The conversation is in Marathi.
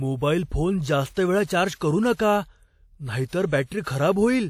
मोबाईल फोन जास्त वेळा चार्ज करू नका नाहीतर बॅटरी खराब होईल.